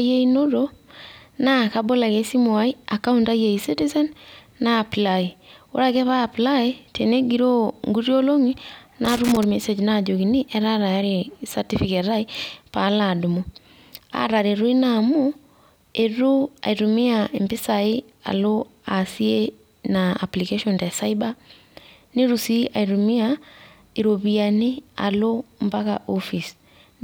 ai einoto, na kabol ake esimu ai account ai e e-citizen, na apply. Ore ake pe a apply ,tenegiroo nkuti olong'i, natum ormesej naajokini, etaa tayari satifiket ai palo adumu. Atareto ina amu, eitu aitumia impisai alo easie ina application te cyber ,nitu si aitumia iropiyiani alo mpaka ofis